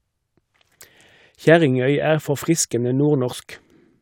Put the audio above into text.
Kjerringøy er forfriskende nordnorsk!